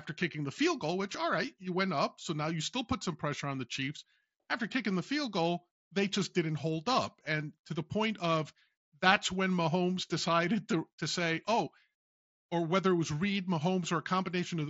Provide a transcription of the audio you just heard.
after kicking the field goal, which all right, you went up, so now you still put some pressure on the Chiefs. After kicking the field goal, they just didn't hold up, and to the point of that's when Mahomes decided to to say, oh, or whether it was Reid, Mahomes, or a combination of